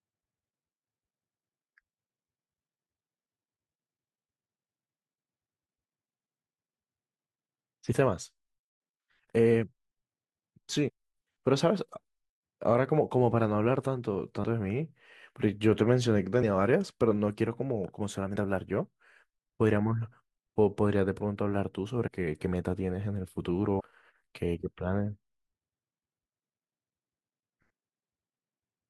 sistemas. Eh, sí, pero sabes, Ahora como, como para no hablar tanto, tanto de mí, porque yo te mencioné que tenía varias, pero no quiero como, como solamente hablar yo. Podríamos, o podrías de pronto hablar tú sobre qué, qué meta tienes en el futuro, qué, qué planes.